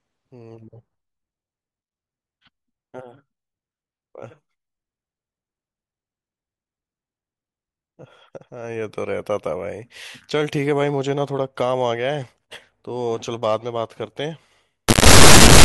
हम्म, हाँ हाँ, ये तो रहता था भाई चल ठीक है भाई मुझे ना थोड़ा काम आ गया है तो चल बाद में बात करते हैं